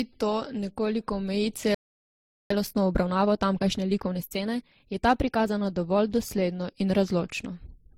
to nekoliko omeji celostno obravnavo tamkajšnje likovne scene, je ta prikazana dovolj dosledno in razločno.